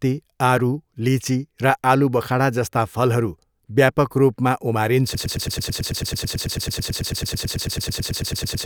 आरु, लिची, र आलुबखडा जस्ता फलहरू व्यापक रूपमा उमारिन्छ